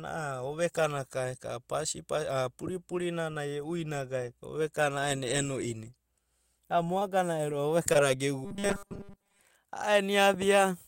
a'a ovekana ka eka pasipasi, a puripurinanai e uinagae eka ovekana a'aenanai e eno ini ana moagana ero ovekada geakuna. A'aena iabia